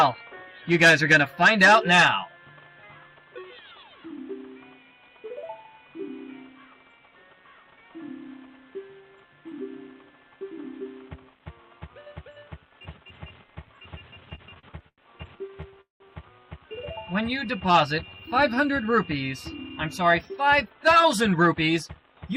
Well, you guys are gonna find out now. when you deposit 500 rupees, I'm sorry, 5,000 rupees, you